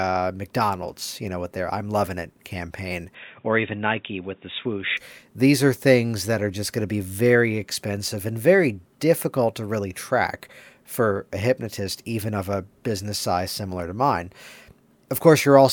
uh, McDonald's, you know, with their I'm Loving It campaign, or even Nike with the swoosh. These are things that are just going to be very expensive and very difficult to really track for a hypnotist, even of a business size similar to mine. Of course, you're also